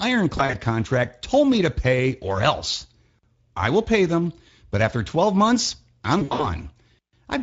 ironclad contract, told me to pay or else. I will pay them, but after 12 months, I'm gone. I've